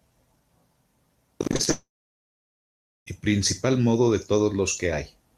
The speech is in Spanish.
Es y principal modo de todos los que hay.